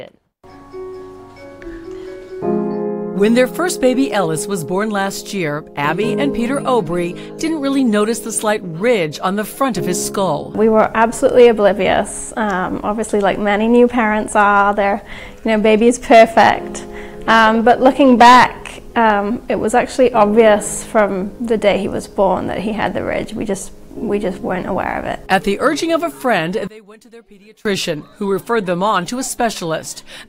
it. When their first baby Ellis was born last year, Abi and Peter Obre didn't really notice the slight ridge on the front of his skull. We were absolutely oblivious. Um, obviously, like many new parents are, their you know is perfect. Um, but looking back, um, it was actually obvious from the day he was born that he had the ridge. We just we just weren't aware of it. At the urging of a friend, they went to their pediatrician, who referred them on to a specialist.